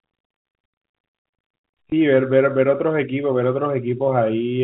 Sí, ver, ver, ver otros equipos, ver otros equipos ahí